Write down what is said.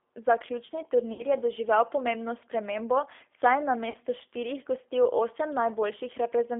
Zaključni turnir je doživel pomembno spremembo, saj je namesto štirih gostil osem najboljših